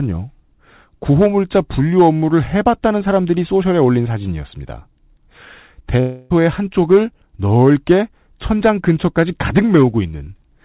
건요. 구호물자 분류 업무를 해봤다는 사람들이 소셜에 올린 사진이었습니다. 대피소의 한쪽을 넓게 천장 근처까지 가득 메우고 있는